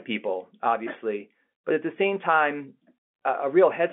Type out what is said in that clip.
people, obviously, but at the same time, a, a real head